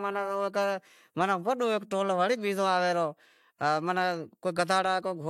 آن ہیک وڈو ٹولو بیزو آوے پرہو ماناں کو گدہاڑاں کو